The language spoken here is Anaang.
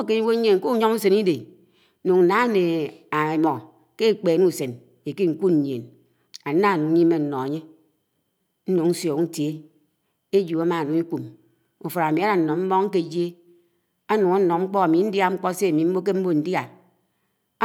ákeme ígwo̱, ýien ñkuyo̱n usen íkikúd ýien, ānna ñun ñyime̱ ńno̱ ánye, ñun ñsio̱k ñtie, èjo̱ áma ñun Ik̄um, úfan ámi álano̱ m̄mon ñkejie, ánun ánno̱ ñkpo̱ ámi ñdia ñkpo̱ sé āmi m̄mo, ké m̄mo̱ dia,